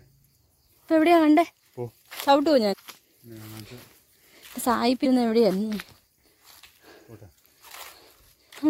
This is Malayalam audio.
എവിടെയായിരുന്നു